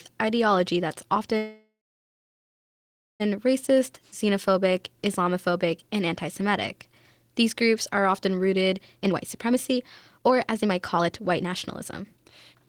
ideology that's often racist, xenophobic, Islamophobic, and anti Semitic. These groups are often rooted in white supremacy, or as they might call it, white nationalism.